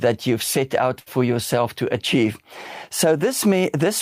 that you've set out for yourself to achieve. So this, me, this